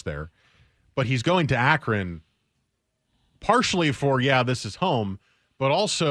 there. But he's going to Akron partially for, yeah, this is home, but also